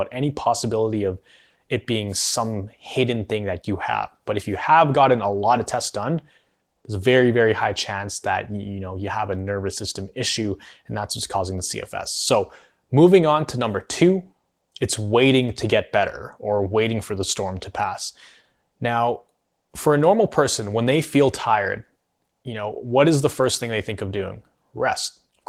out any possibility of it being some hidden thing that you have. But if you have gotten a lot of tests done, there's a very, very high chance that you know you have a nervous system issue and that's what's causing the CFS. So moving on to number two, it's waiting to get better or waiting for the storm to pass. Now, for a normal person, when they feel tired, you know, what is the first thing they think of doing? Rest. Of